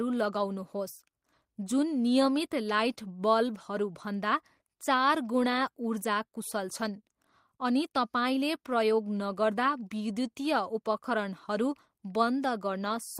लगाउनुहोस्, जुन नियमित लाइटबल्बहरू भन्दा चार गुणा ऊर्जा कुशल छन्, अनि तपाईँले प्रयोग नगर्दा विद्युतीय उपकरणहरू बन्द गर्न